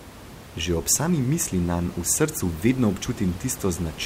Že ob sami misli nanj v srcu vedno občutim tisto